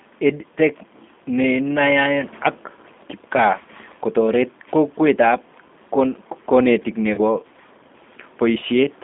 EdTech nenayai ak kipkaa kotoret kokwetab konetik nebo boishet